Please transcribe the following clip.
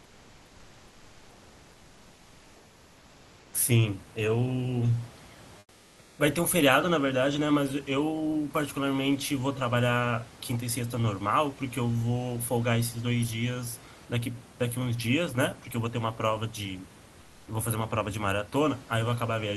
Sim, eu. Vai ter um feriado, na verdade, né? Mas eu, particularmente, vou trabalhar quinta e sexta normal, porque eu vou folgar esses dois dias daqui, daqui uns dias, né? Porque eu vou ter uma prova de. Eu vou fazer uma prova de maratona, aí eu vou acabar